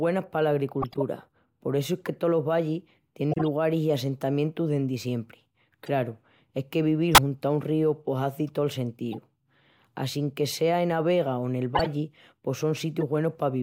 güenas pala agricultura. Por essu es que tolos vallis tienin lugaris i assentamientus dendi siempri. Craru, es que vivil junta un ríu pos hazi tol sentíu. Assinque sea ena vega o nel valli pos son sitius güenus pa